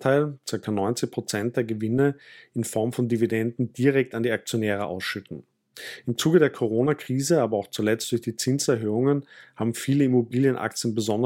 Anteil, ca. 90 Prozent der Gewinne in Form von Dividenden direkt an die Aktionäre ausschütten. Im Zuge der Corona-Krise, aber auch zuletzt durch die Zinserhöhungen, haben viele Immobilienaktien besonders